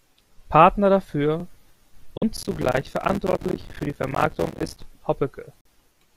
Partner dafür und zugleich verantwortlich für die Vermarktung ist Hoppecke.